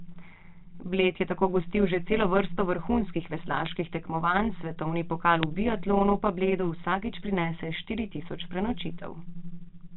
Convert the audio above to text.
Bled je tako gostil že celo vrsto vrhunskih veslaških tekmovanj, svetovni pokal v biatlonu pa Bledu vsakič prinese štiri tisoč prenočitev.